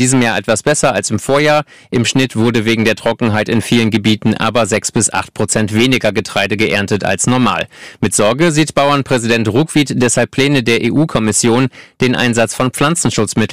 diesem Jahr etwas besser als im Vorjahr. Im Schnitt wurde wegen der Trockenheit in vielen Gebieten aber sechs bis acht Prozent weniger Getreide geerntet als normal. Mit Sorge sieht Bauernpräsident Ruckwied deshalb Pläne der EU-Kommission, den Einsatz von Pflanzenschutzmitteln